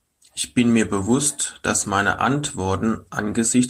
Ich bin mir bewusst, dass meine Antworten angesichts